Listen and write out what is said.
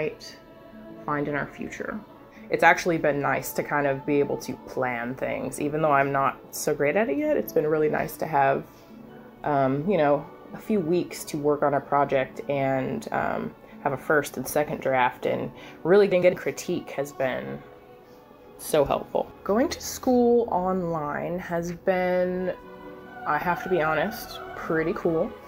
might find in our future. It's actually been nice to kind of be able to plan things. Even though I'm not so great at it yet, it's been really nice to have, um, you know, a few weeks to work on a project and um, have a first and second draft, and really getting critique has been so helpful. Going to school online has been, I have to be honest, pretty cool.